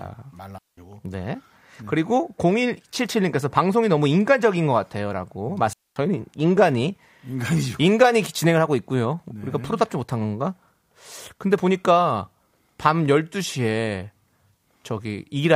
네, 말라가지고. 네. 음. 그리고 0177님께서 방송이 너무 인간적인 것 같아요라고 맞습니다. 저희는 인간이 인간이죠. 인간이 진행을 하고 있고요. 네. 우리가 프로답지 못한 건가? 근데 보니까 밤 12시에 저기 이